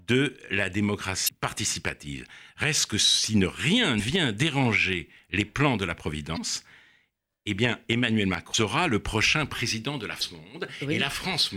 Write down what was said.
de la démocratie participative. Reste que si ne rien vient déranger les plans de la Providence, eh bien, Emmanuel Macron sera le prochain président de la Monde. Et la France